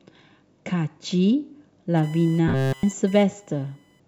Kaci Lavina and Sylvester